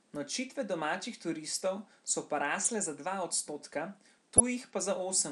Nočitve domačih turistov so porasle za dva odstotka, tujih pa za osem